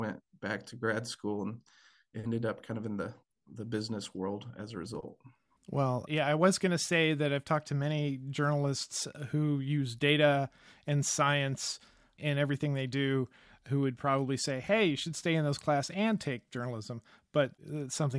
went back to grad school and ended up kind of in the, the business world as a result. Well, yeah, I was going to say that I've talked to many journalists who use data and science in everything they do who would probably say, hey, you should stay in this class and take journalism, but it's uh, something